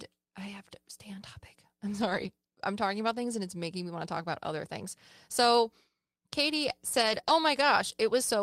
I have to stay on topic. I'm sorry. I'm talking about things and it's making me want to talk about other things. So, Katie said, Oh my gosh, it was so